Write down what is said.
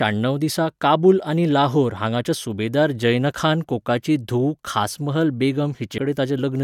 शाण्णव दिसा काबूल आनी लाहोर हांगाच्या सुबेदार ज़ैनखान कोकाची धूव खासमहल बेगम हिचेकडेन ताचें लग्न